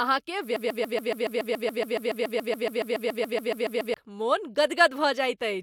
अहाँकें देखि मन गदगद भऽ जाइत